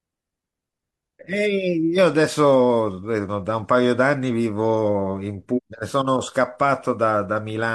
E io adesso vedo, da un paio d'anni vivo in me ne sono scappato da, da